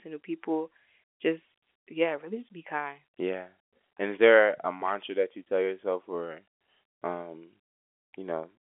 to new people. Just yeah, really just be kind. Yeah. And is there a mantra that you tell yourself or um, you know,